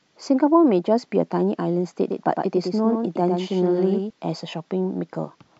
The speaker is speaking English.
Singapore may just be A tiny island state but IT is known internationally as A shopping mecca